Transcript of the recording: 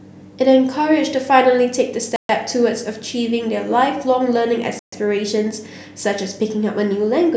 it encouraged to finally take the step towards of achieving their Lifelong Learning aspirations such as picking up a new